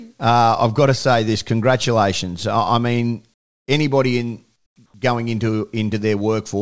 uh, I've got to say this. Congratulations. I, I mean, anybody in going into into their workforce,